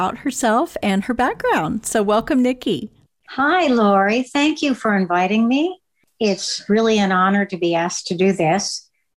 herself and her background. So, welcome, Nikki. Hi, Lori. Thank you for inviting me. It's really an honor to be asked to do this.